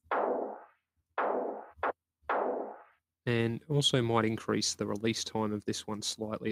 And also might increase the release time of this one slightly